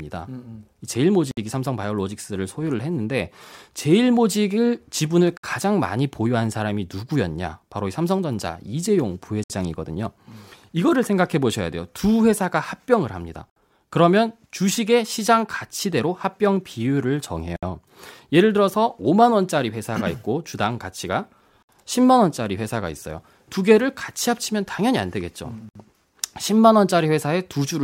음, 음. 제일모직이 삼성 바이오로직스를 소유를 했는데 제일모직을 지분을 가장 많이 보유한 사람이 누구였냐? 바로 이 삼성전자 이재용 부회장이거든요. 이거를 생각해 보셔야 돼요. 두 회사가 합병을 합니다. 그러면 주식의 시장 가치대로 합병 비율을 정해요. 예를 들어서 5만 원짜리 회사가 있고 주당 가치가 10만 원짜리 회사가 있어요. 두 개를 같이 합치면 당연히 안 되겠죠. 10만 원짜리 회사에 두 주를